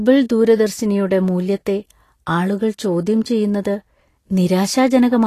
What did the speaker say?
Hubble ദൂരദർശിനിയുടെ മൂല്യത്തെ ആളുകൾ ചോദ്യം ചെയ്യുന്നത് നിരാശാജനകമാണല്ലോ.